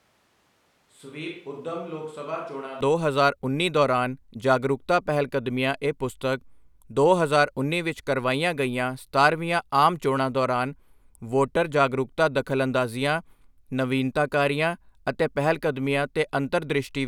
SVEEP ਉੱਦਮ ਲੋਕ ਸਭਾ ਚੋਣਾਂ ਦੋ ਹਜ਼ਾਰ ਉੱਨੀ ਦੌਰਾਨ ਜਾਗਰੂਕਤਾ ਪਹਿਲਕਦਮੀਆਂ ਇਹ ਪੁਸਤਕ, ਦੋ ਹਜ਼ਾਰ ਉੱਨੀ ਵਿਚ ਕਰਵਾਈਆਂ ਗਈਆਂ ਸਤਾਰਵੀਂਆਂ ਆਮ ਚੋਣਾਂ ਦੌਰਾਨ ਵੋਟਰ ਜਾਗਰੂਕਤਾ ਦਖ਼ਲਅੰਦਾਜ਼ੀਆਂ, ਨਵੀਨਤਾਕਾਰੀਆਂ ਅਤੇ ਪਹਿਲਕਦਮੀਆਂ ਦੇ ਅੰਤਰਦ੍ਰਿਸ਼ਟੀ